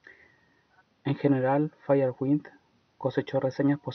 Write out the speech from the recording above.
En general, "Fire Within" cosechó reseñas